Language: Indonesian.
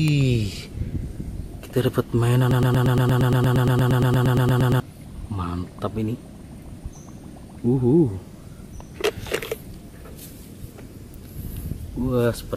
kita dapat mainan mantap ini Uhuh. wah